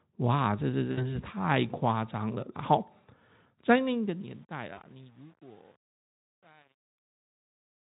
哇，这是真是太夸张了。然后在那个年代啦，你如果在学历上跟人